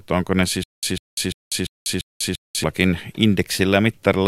mutta onko ne siis jollakin indeksillä, mittarilla